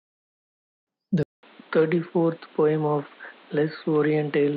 The thirty-fourth poem of "Les Orientales"